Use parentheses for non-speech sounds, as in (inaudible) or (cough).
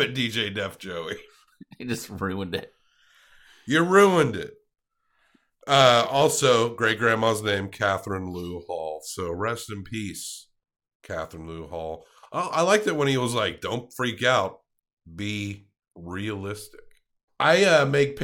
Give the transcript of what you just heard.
it, DJ Def Joey. (laughs) He just ruined it. You ruined it. Uh, also, great grandma's name, Catherine Lou Hall. So rest in peace, Catherine Lou Hall. I, I liked it when he was like, don't freak out, be realistic. I uh, make